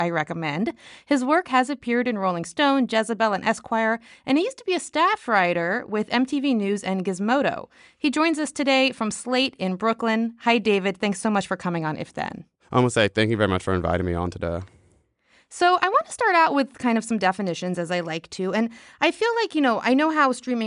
I recommend. His work has appeared in Rolling Stone, Jezebel, and Esquire, and he used to be a staff writer with MTV News and Gizmodo. He joins us today from Slate in Brooklyn. Hi, David. Thanks so much for coming on If Then. I want to say thank you very much for inviting me on today. So I want to start out with kind of some definitions as I like to. And I feel like, you know, I know how streaming